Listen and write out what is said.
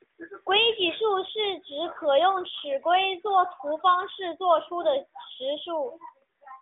规矩数是指可用尺规作图方式作出的实数。